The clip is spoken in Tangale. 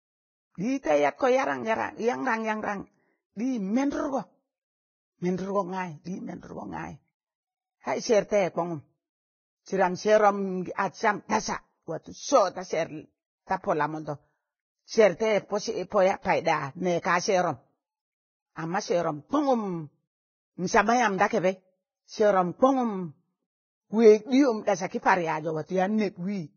ɗị taịzẹ yat kọ yarann yarann yatkọ yanran yanrann yanrann yatkọ yanran yanyarn ɗị taịzẹ mẹndutgọ, mẹndụtgọ gayị, ɗịyị mẹndụtgan gayị hai!!! sẹẹr taị kongụm, sịdam sẹẹrọm gị ad sam ɗasa watụ sọ ta sẹẹr ta pọ la mọldọ sẹẹr taịzẹ pọ sịpọ paịɗa nẹ kaa sẹẹrọm amma sẹẹrọm kọnụm n sama yamb da kẹbẹị, sẹẹrọm kọngụm, wẹẹg ɗịyọm ɗasa kị par yaazọ watụ yaan nẹb wị.